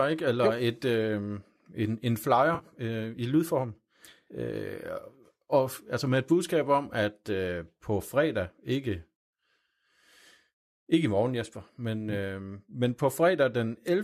ikke? Eller jo. et, øh, en, en flyer øh, i lydform. Øh, og altså med et budskab om, at øh, på fredag, ikke, ikke i morgen Jesper, men, øh, men på fredag den